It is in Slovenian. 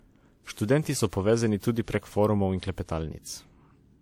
Študenti so povezani tudi prek forumov in klepetalnic.